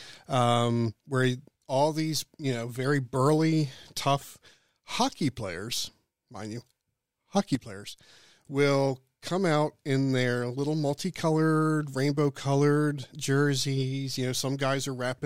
um, where all these you know very burly, tough hockey players, mind you, hockey players, will come out in their little multicolored, rainbow colored jerseys. You know, some guys are wrapping